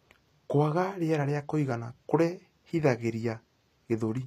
Kwaga rĩera rĩa kuigana kurehithagirĩa gĩthũri